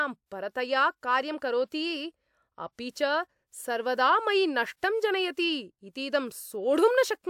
परतया कार्यं करोति, अपि च सर्वदा मयि नष्टं जनयति इतीदं सोढुं न शक्नोमि।